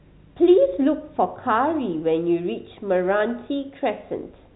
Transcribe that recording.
please look for Kari when you reach Meranti Crescent